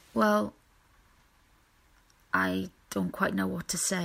Well—I don't quite know what to say.